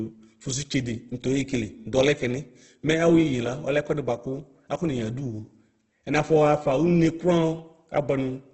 fʋsʋ itsede nʋ tɔyekele dʋ ɛlɛkɛ ni mɛ awʋ iyeye la ɔlɛ ɛkʋedi bʋakʋ akɔneya nʋ